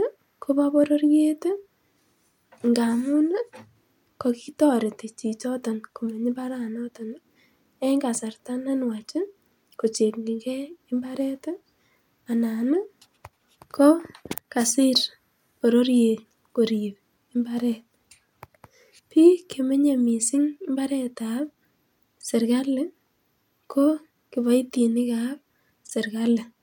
ih koba bororiet ih ngamuun ih kakoti chichiton en kasarta nenuach ih anan ih kokasir bororiet korib imbaret bik chemenye missing imbaretab serkali ko kiboitinik kab serkali